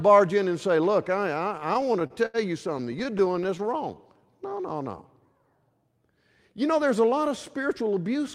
barge in and say, Look, I, I, I want to tell you something. You're doing this wrong. No, no, no. You know, there's a lot of spiritual abuse